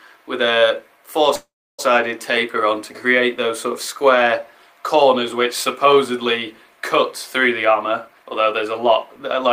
with a four-sided taper on to create those sort of square corners which supposedly cut through the armour. Although there's a lot, like